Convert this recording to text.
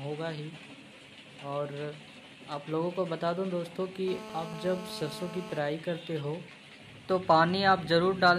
होगा ही और आप लोगों को बता दूं दोस्तों कि आप जब सरसों की पिराई करते हो तो पानी आप ज़रूर डालें